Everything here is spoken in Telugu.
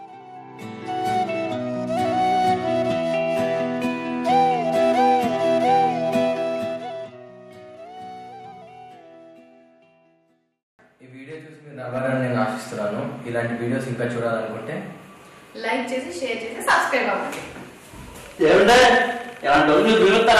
వీడియో చూసి మీరు నవ్వాలని నేను ఆశిస్తున్నాను ఇలాంటి వీడియోస్ ఇంకా చూడాలనుకుంటే లైక్ చేసి షేర్ చేసి సబ్స్క్రైబ్ అవ్వండి ఏమంటే ఇలాంటి రోజులు